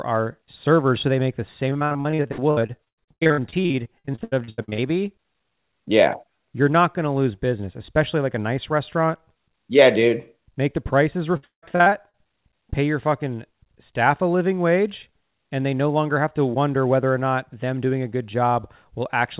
our servers so they make the same amount of money that they would guaranteed instead of just a maybe, yeah, you're not going to lose business, especially like a nice restaurant. Yeah, dude. Make the prices reflect that. Pay your fucking staff a living wage, and they no longer have to wonder whether or not them doing a good job will actually